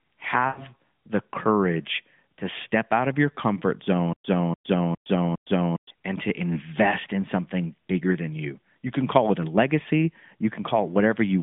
Have the courage to step out of your comfort zone and to invest in something bigger than you. You can call it a legacy, you can call it whatever you